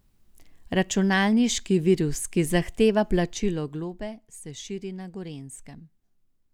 Računalniški virus, ki zahteva plačilo globe, se širi na Gorenjskem.